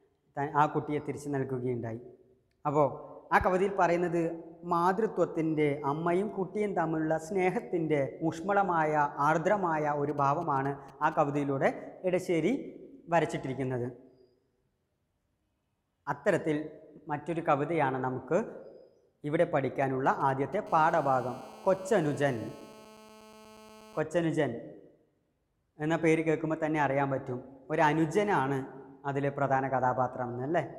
ആ കുട്ടിയെ തിരിച്ചു നൽകുകയുണ്ടായി അപ്പോൾ ആ കവിതയിൽ പറയുന്നത് മാതൃത്വത്തിൻ്റെ അമ്മയും കുട്ടിയും തമ്മിലുള്ള സ്നേഹത്തിൻ്റെ ഊഷ്മളമായ ആർദ്രമായ ഒരു ഭാവമാണ് ആ കവിതയിലൂടെ ഇടശ്ശേരി വരച്ചിട്ടിരിക്കുന്നത് അത്തരത്തിൽ മറ്റൊരു കവിതയാണ് നമുക്ക് ഇവിടെ പഠിക്കാനുള്ള ആദ്യത്തെ പാഠഭാഗം കൊച്ചനുജൻ കൊച്ചനുജൻ എന്ന പേര് കേൾക്കുമ്പോൾ തന്നെ അറിയാൻ പറ്റും ഒരു അനുജനാണ് അതിലെ പ്രധാന കഥാപാത്രം എന്നല്ലേ